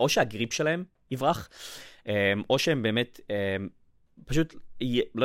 או שהגריפ שלהם יברח, אמ, או שהם באמת אמ, פשוט, לא